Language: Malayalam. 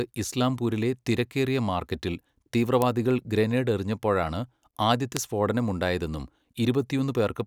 ഇസ്ലാംപൂരിലെ തിരക്കേറിയ മാർക്കറ്റിൽ തീവ്രവാദികൾ ഗ്രനേഡ് എറിഞ്ഞപ്പോഴാണ് ആദ്യത്തെ സ്ഫോടനം ഉണ്ടായതെന്നും ഇരുപത്തൊന്ന് പേർക്ക്